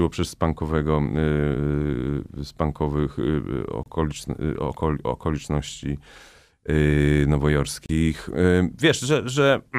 przez spankowego, spankowych okolicz, okoliczności. Y, nowojorskich. Y, wiesz, że, że